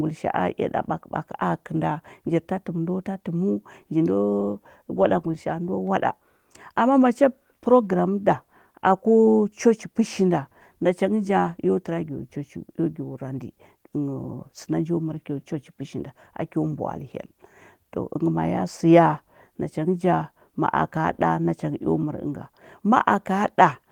ngulisha a, ea ɗa ɓakəɓakə akə nda, njir ta təm ndo ta təməu. nji ndo- waɗa ngulisha a ndo waɗa. Amma macha program da aku church pəshinda, nacha ngə ja, eo təra gyo church, eo gi wurandi ənghəu sənda njo məra kyo church pəshinda a kyo mbwa ala hyel. to əngə ma ya səya, nacha ngə ja, ma akə a ɗa nacha eo mər ənga. Ma akə a ɗa,